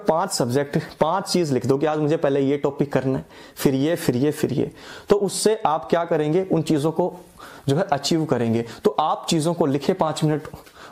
पांच सब्जेक्ट पांच चीज लिख दो कि आज मुझे पहले ये टॉपिक करना है फिर ये फिर ये फिर ये तो उससे आप क्या करेंगे उन चीज़ों को जो है अचीव करेंगे तो आप चीज़ों को लिखे पांच मिनट